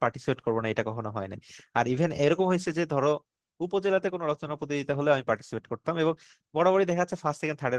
participate করবো না এটা কখনো হয় না আর ইভেন এরকম হয়েছে যে ধরো উপজেলাতে কোনো রচনা প্রতিযোগিতা হলে আমি পার্টিসিপেট করতাম এবং বরাবরই দেখা যাচ্ছে ফার্স্ট সেকেন্ড থার্ড এর